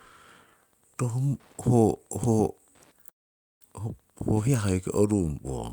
ro ho hiya hoiki orun wong.